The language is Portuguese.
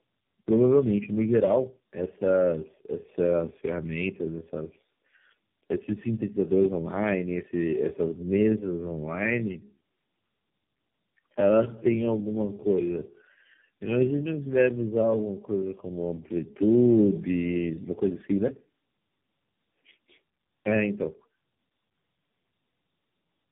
Provavelmente, no geral, essas, essas ferramentas, essas, esses sintetizadores online, esse, essas mesas online. Elas têm alguma coisa. Imagino que você deve usar alguma coisa como amplitude, uma coisa assim, né? É, então.